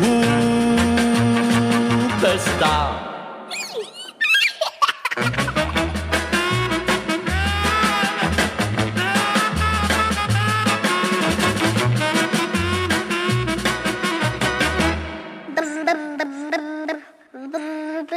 Superstar.